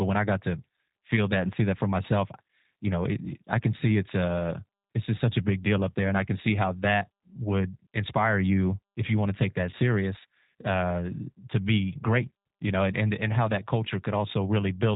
but when I got to feel that and see that for myself, you know, it, I can see it's a uh, it's just such a big deal up there, and I can see how that would inspire you if you want to take that serious uh, to be great. You know, and, and and how that culture could also really build